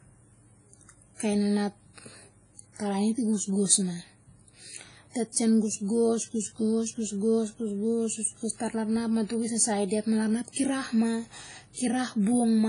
kai nanat tarai ning dit ki gosgos ma. diat son gosgos. gosgos. gosgos. gosgos, gosgos tar larna ap mato ki sasai diat ma larna ap ki rah ma. Ki rah bong